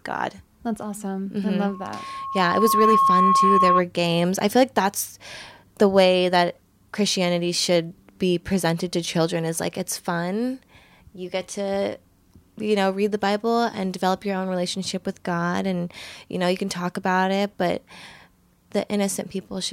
God that's awesome. Mm-hmm. I love that. Yeah, it was really fun too. There were games. I feel like that's the way that Christianity should be presented to children is like it's fun. You get to you know, read the Bible and develop your own relationship with God and you know, you can talk about it, but the innocent people should